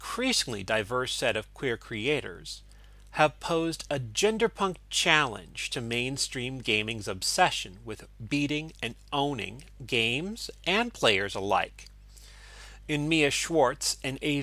increasingly diverse set of queer creators, have posed a genderpunk challenge to mainstream gaming's obsession with beating and owning games and players alike. In Mia Schwartz and